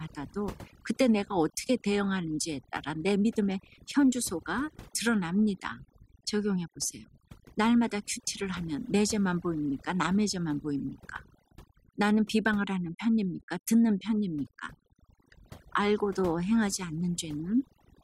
받아도 그때 내가 어떻게 대응하는지에 따라 내 믿음의 현주소가 드러납니다. 적용해 보세요. 날마다 큐티를 하면 내 죄만 보입니까? 남의 죄만 보입니까? 나는 비방을 하는 편입니까? 듣는 편입니까? 알고도 행하지 않는 죄는